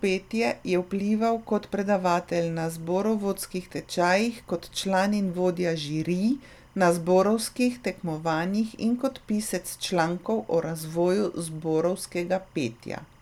petje je vplival kot predavatelj na zborovodskih tečajih, kot član in vodja žirij na zborovskih tekmovanjih in kot pisec člankov o razvoju zborovskega petja.